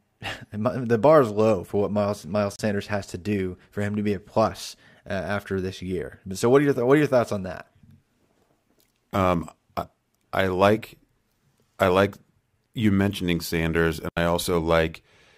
the bar is low for what Miles Miles Sanders has to do for him to be a plus uh, after this year. So what are your th- what are your thoughts on that? Um, I, I like I like you mentioning Sanders, and I also like